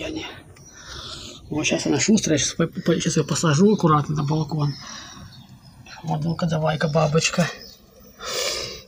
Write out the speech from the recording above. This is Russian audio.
они. Вот сейчас она шустрая. Сейчас, сейчас ее посажу аккуратно на балкон. Вот, ну-ка, давай-ка, бабочка.